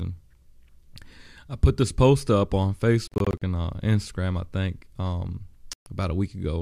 I put this post up on Facebook and uh, Instagram, I think, um, about a week ago,